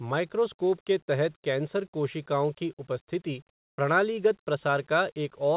microscope के तहत cancer कोशिकाओं की उपस्थिति प्रणालीगत प्रसार का एक और